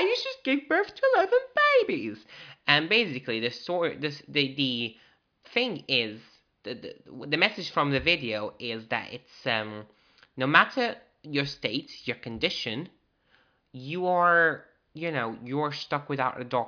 You should give birth to eleven babies. And basically, the story, this the the thing is the, the, message from the video is that it's um, no matter your state, your condition, you are, you know, you are stuck without a